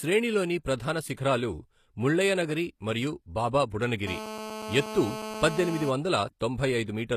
శ్రేణిలోని ప్రధాన శిఖరాలు ముళ్ళయ్యనగిరి మరియు బాబా బుడనగిరి, ఎత్తు పద్దెనిమిది వందల తొంభై ఐదు మీటర్లు.